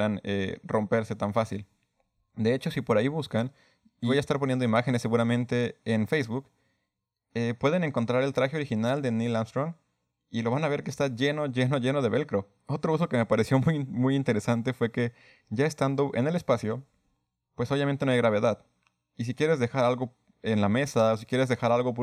eh, romperse tan fácil. De hecho, si por ahí buscan, y voy a estar poniendo imágenes seguramente en Facebook, pueden encontrar el traje original de Neil Armstrong y lo van a ver que está lleno, lleno, lleno de velcro. Otro uso que me pareció muy, muy interesante fue que ya estando en el espacio, pues obviamente no hay gravedad y si quieres dejar algo en la mesa, si quieres dejar algo por